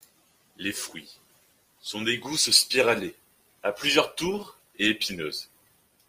Les fruits sont des gousses spiralées à plusieurs tours et épineuses.